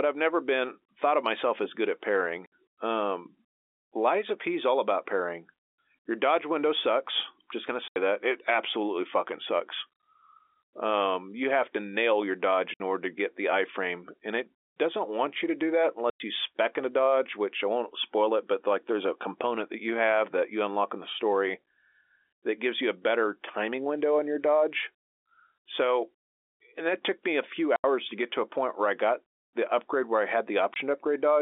I've never been thought of myself as good at parrying. Um, Lies of P's all about parrying. Your dodge window sucks. Just going to say that. It absolutely fucking sucks. Um, you have to nail your dodge in order to get the iframe, and it doesn't want you to do that unless you spec in a dodge, which I won't spoil it, but like there's a component that you have that you unlock in the story that gives you a better timing window on your dodge. So, and that took me a few hours to get to a point where I got the upgrade where I had the option to upgrade dodge,